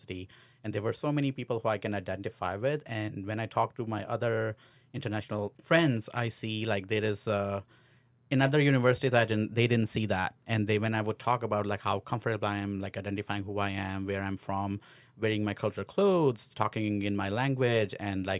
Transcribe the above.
and there were so many people who i can identify with and when i talk to my other international friends i see like there is uh, in other universities i didn't they didn't see that and they when i would talk about like how comfortable i am like identifying who i am where i'm from wearing my cultural clothes talking in my language and like